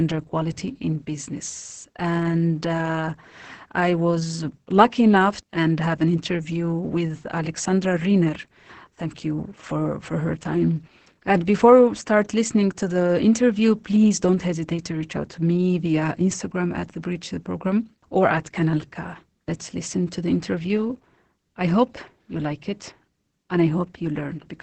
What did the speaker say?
gender equality in business. And uh, I was lucky enough and have an interview with Alexandra Rhiner. Thank you for, for her time. And before we start listening to the interview, please don't hesitate to reach out to me via Instagram at the Bridge the Program or at Kanalka. Let's listen to the interview. I hope you like it and I hope you learn because